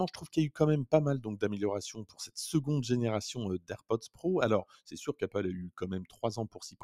je trouve qu'il y a eu quand même pas mal donc d'améliorations pour cette seconde génération euh, d'AirPods Pro. Alors, c'est sûr qu'Apple a eu quand même trois ans pour s'y